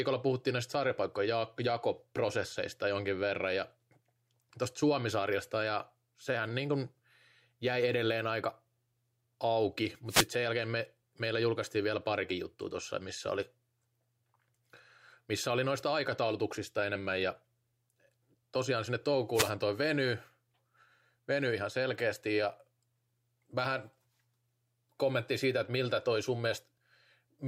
viikolla puhuttiin näistä sarjapaikkojen jakoprosesseista jonkin verran ja tuosta Suomisarjasta ja sehän niin kuin jäi edelleen aika auki, mutta sitten sen jälkeen me, meillä julkaistiin vielä parikin juttua tuossa, missä oli, missä oli noista aikataulutuksista enemmän ja tosiaan sinne toukokuullahan toi venyy, venyy ihan selkeästi ja vähän kommentti siitä, että miltä toi sun mielestä,